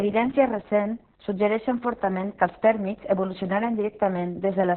Evidències recents suggereixen fortament que els tèrmits evolucionaren directament des de